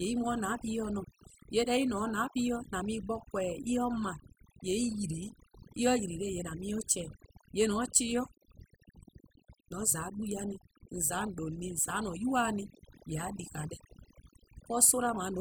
en mu 'o :nane ken :ne, :mor en :ne 'o :nane' ken :yee' :an mu-ih bo :korn-dih :mor en ma :yee' en yli. :mor en yli :neheh' :yee' :an mu-ih 'yli :za, :mor :on za-ih 'yli, :mor :on :za 'o 'duhba'+-a ne, :on :za 'o 'an-a; 'jeh-yor-eh-a ne, :on :za 'o :an-a'a: 'nynuu:-a ne :yee' a di-deh. 'ka soma' :mor